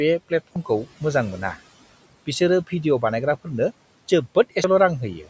बे प्लेटफर्मखौ मोजां मोना। बिसोरो भिडिअ' बानायग्राफोरनो जोबोद एसेल' रां होयो।